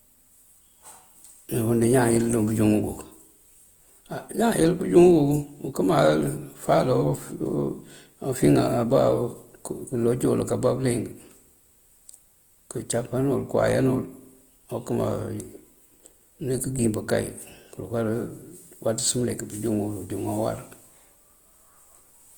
Yunk dí ñaan yël duŋ pëjúŋ uguk. Á ñaan yël pëjúŋ uguku ukëma fal á ufiŋa abá këloj wul kabá bëliyëng, këcapan wul këwayan wul awu këma mëlik gín pëkay këruka watës mëlik pëjúŋ wul ujúŋa uwar.